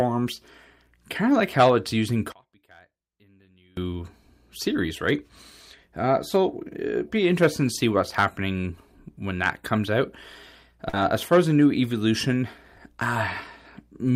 forms, kind of like how it's using Copycat in the new series, right? Uh, so it'd uh, be interesting to see what's happening when that comes out. Uh, as far as the new evolution, uh,